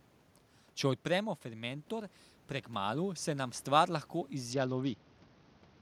Če odpremo fermentor prekmalu, se nam stvar lahko izjalovi.